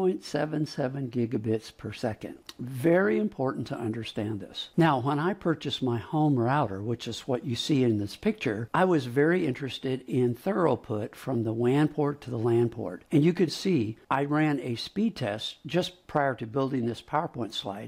1.77 gigabits per second. Very important to understand this. Now, when I purchased my home router, which is what you see in this picture, I was very interested in throughput from the WAN port to the LAN port. And you can see I ran a speed test just prior to building this PowerPoint slide.